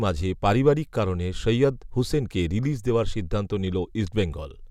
মাঝে পারিবারিক কারণে সৈয়দ হুসেনকে রিলিজ দেওয়ার সিদ্ধান্ত নিল ইস্টবেঙ্গল